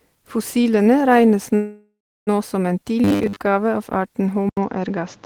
Fossilene regnes nå som en tidlig utgave av arten Homo ergaster.